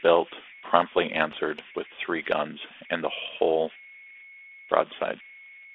Belt" promptly answered with three guns, and then a whole broadside.